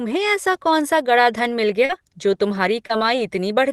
तुम्हें ऐसा कौन सा गड़ा धन मिल गया जो तुम्हारी कमाई इतनी बढ़